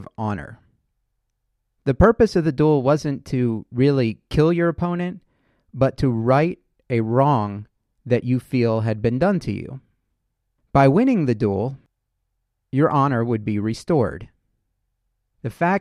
of honor. The purpose of the duel wasn't to really kill your opponent, but to right a wrong that you feel had been done to you. By winning the duel, your honor would be restored. The fact